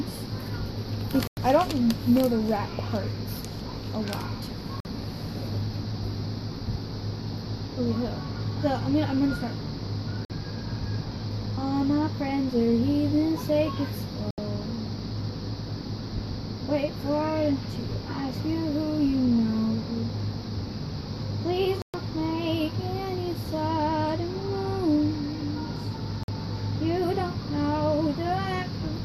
Because I don't know the rap parts a lot. so, so I'm gonna I'm gonna start. All my friends are heathens, take it slow. Wait for I to ask you who you know. Please don't make it.